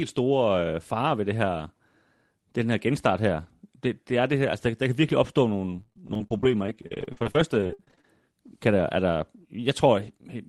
store øh, farer ved det her, den her genstart her. Det, det er det her, altså der, der kan virkelig opstå nogle, nogle problemer, ikke? Øh, for det første, kan der, er der, jeg tror,